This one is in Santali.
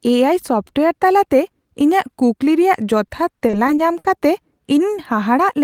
ᱮ ᱟᱭ ᱥᱚᱯᱷᱴᱣᱭᱮᱨ ᱛᱟᱞᱟᱛᱮ ᱤᱧᱟᱹᱜ ᱠᱩᱠᱞᱤ ᱨᱮᱭᱟᱜ ᱡᱚᱛᱷᱟᱛ ᱛᱮᱞᱟ ᱧᱟᱢ ᱠᱟᱛᱮ ᱤᱧᱤᱧ ᱦᱟᱦᱟᱲᱟᱜ